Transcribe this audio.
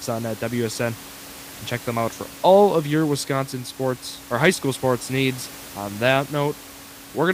wisports.net, WSN, and check them out for all of your Wisconsin sports or high school sports needs. On that note, we're going